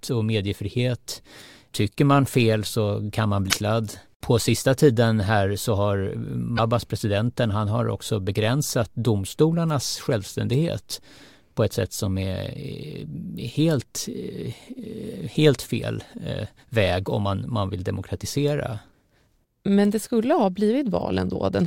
och mediefrihet. Tycker man fel så kan man bli fängslad. På sista tiden här så har Mahmoud Abbas, presidenten, han har också begränsat domstolarnas självständighet på ett sätt som är helt, eh, helt fel eh, väg om man, man vill demokratisera. Men det skulle ha blivit val ändå den